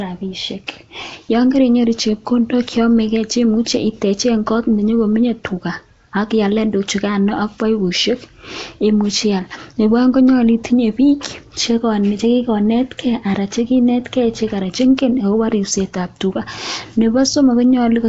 rapishek, yon karinyoru chepkondok che yomekei chemuche iteche kot ne nyokomenye tuga akiale tuguchukan ak paipushek muche ial. Nebo konyol itinye biik che kikonetkei anan che kinetikei akobo ripsetab tuga. Nebo somok, konyolu